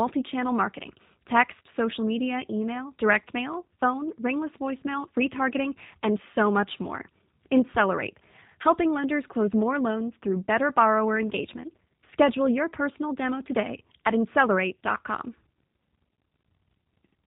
multi channel marketing text, social media, email, direct mail, phone, ringless voicemail, retargeting, and so much more. Incelerate, helping lenders close more loans through better borrower engagement. Schedule your personal demo today at Incelerate.com.